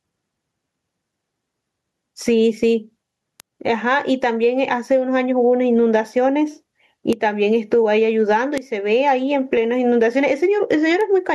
sí, sí. Ajá, y también eh, hace unos años hubo unas inundaciones y también estuvo ahí ayudando y se ve ahí en plenas inundaciones. El señor, el señor es muy